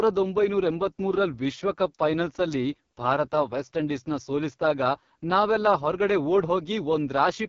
ಒಂಬೈನೂರ ಎಂಬತ್ಮೂರರಲ್ ವಿಶ್ವಕಪ್ ಫೈನಲ್ಸಲ್ಲಿ ಭಾರತ ವೆಸ್ಟ್ ಇಂಡೀಸ್ನ ಸೋಲಿಸ್ದಾಗ, ನಾವೆಲ್ಲ ಹೊರ್ಗಡೆ ಓಡ್ಹೋಗಿ ಒಂದ್ರಾಶಿ